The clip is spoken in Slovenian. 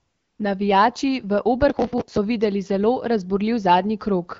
Navijači v Oberhofu so videli zelo razburljiv zadnji krog.